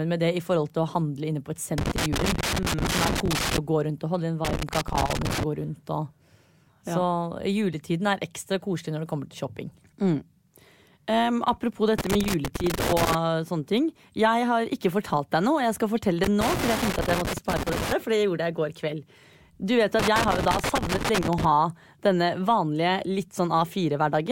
med det i forhold til å handle inne på et senter i julen. Mm. Som er koselig å gå rundt og holde en varm kakao mens du går rundt og ja. Så juletiden er ekstra koselig når det kommer til shopping. Mm. Um, apropos dette med juletid og sånne ting. Jeg har ikke fortalt deg noe, og jeg skal fortelle det nå fordi jeg tenkte at jeg måtte spare på dette, for det gjorde jeg i går kveld. Du vet at Jeg har jo da savnet lenge å ha denne vanlige litt sånn A4-hverdagen.